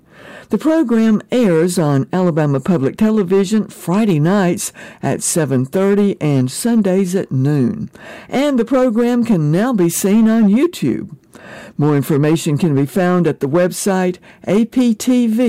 The program airs on Alabama Public Television Friday nights at 7:30 and Sundays at noon. And the program can now be seen on YouTube. More information can be found at the website